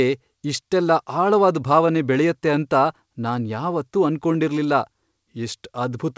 ಇಷ್ಟೆಲ್ಲ ಆಳವಾದ್ ಭಾವನೆ ಬೆಳೆಯತ್ತೆ ಅಂತ ನಾನ್ ಯಾವತ್ತೂ ಅನ್ಕೊಂಡಿರ್ಲಿಲ್ಲ. ಎಷ್ಟ್ ಅದ್ಭುತ್ವಾದ್